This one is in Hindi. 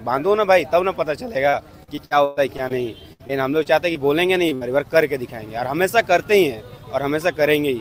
बांधो ना भाई तब ना पता चलेगा कि क्या होता है क्या नहीं लेकिन हम लोग चाहते हैं कि बोलेंगे नहीं बार बार करके दिखाएंगे और हमेशा करते ही हैं और हमेशा करेंगे ही